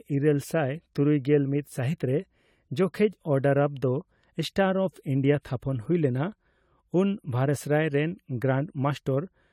ᱜᱮᱞᱤᱨᱟᱹᱞ ᱥᱟᱭ ᱛᱩᱨᱩᱭᱜᱮᱞ ᱢᱤᱛ ᱥᱟᱹᱦᱤᱛ ᱨᱮ ᱡᱚᱠᱷᱮᱡᱽ Order of the Star of India ᱛᱷᱟᱯᱚᱱ ᱦᱩᱭ ᱞᱮᱱᱟ, ᱩᱱ ᱵᱷᱟᱭᱤᱥᱨᱚᱭ ᱨᱮᱱ ᱜᱨᱟᱱᱰ ᱢᱟᱥᱴᱟᱨ